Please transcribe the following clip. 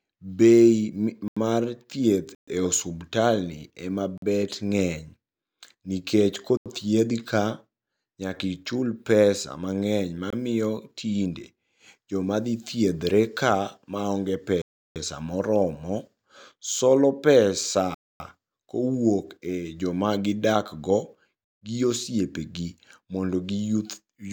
Bei mar thieth e osubtalni ema bet ng'eny nikech kothiethi ka nyaka ichul pesa mang'eny mamiyo tinde joma dhi thiethre ka maonge pesa moromo ,solo pesa kowuok e joma gidakgo gi osiepgi mondo